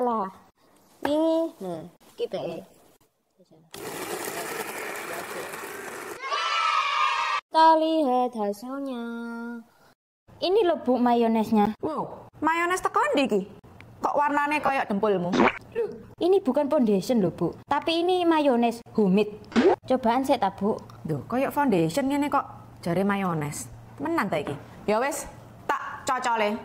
telah. Ini, nah, kita ya. Kita lihat hasilnya. Ini loh Bu mayonesnya. Wow, mayones tekan diki Kok warnanya kayak dempulmu? Ini bukan foundation loh Bu, tapi ini mayones humid. Cobaan saya tabu. Bu. Duh, kayak foundation ini kok jari mayones. Menan tak iki? Ya wes, tak cocole.